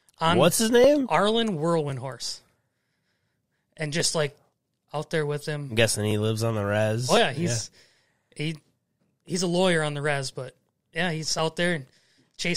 On What's his name? Arlen Whirlwind Horse and just like out there with him. I'm guessing he lives on the res. Oh yeah, he's yeah. he he's a lawyer on the res, but yeah, he's out there and chasing